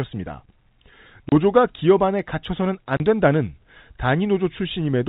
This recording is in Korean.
밝혔습니다. 노조가 기업 안에 갇혀서는 안 된다는 단위노조 출신임에도